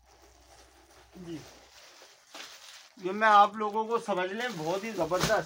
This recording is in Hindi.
जी ये मैं आप लोगों को समझ लें बहुत ही